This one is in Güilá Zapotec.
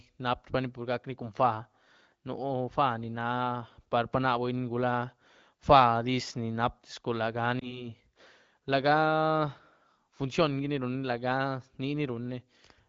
nap'a ni pur gac'ni cun faa, nu faa ni ná parpa náah buny, gula faa diz ni nap'dizcu, lagani, lagaa funcion gini run ni, laga ni ruuní,